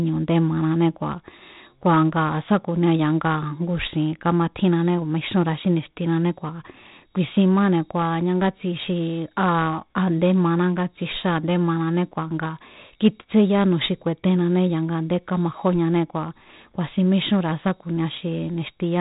níñu̱ nde mananée̱ ngua̱, kua̱ ngaa̱ sa ku̱nia ya̱nga ngu xi̱in kamatjínane mixunra̱a xí ni̱xtinané ngua̱ ku̱i̱sin máne̱ kua̱ ñangátsi xi a a a̱nde mana ngátsi xá manané kua̱ nga kíte̱tseyajínnu̱ xi ku̱e̱tennané nga a̱ndé kámajoñané kua̱ ku̱a̱sin míxunra̱á sá ku̱nia xi ni̱xti